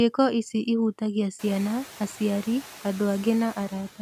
Cĩĩko ici ihutagia ciana, aciari, andũ angĩ na arata.